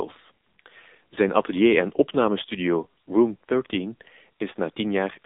Wolf. Zijn atelier en opnamestudio Room 13 is na tien jaar